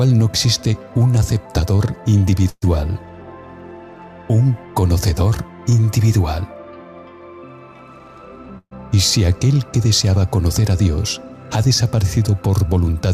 cual no existe un aceptador individual, un conocedor individual. Y si aquel que deseaba conocer a Dios ha desaparecido por voluntad